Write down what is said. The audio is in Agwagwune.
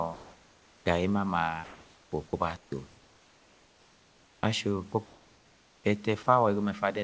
ge yẹ emo ama okpup ato, ashi okpup eto efa o ẹgọmọ ẹfa